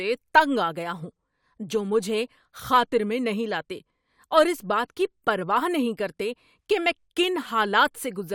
تنگ آ گیا ہوں جو مجھے خاطر میں نہیں لاتے اور اس بات کی پرواہ نہیں کرتے کہ میں کن حالات سے گزر